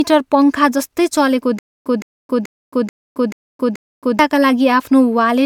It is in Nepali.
मिटर पङ्खाजस्तै चलेको पैसाका लागि आफ्नो वालेटमा